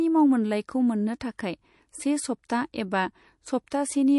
मावमोनलाइखौ मोननो थाखाय से सबथाह एबा सबथाह सेनि